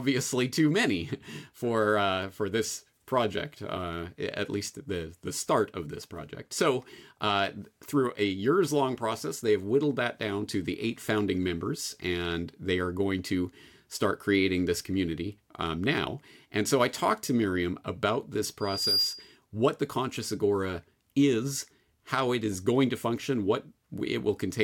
Obviously, too many for uh, for this project, uh, at least the the start of this project. So, uh, through a years long process, they have whittled that down to the eight founding members, and they are going to start creating this community um, now. And so, I talked to Miriam about this process, what the Conscious Agora is, how it is going to function, what it will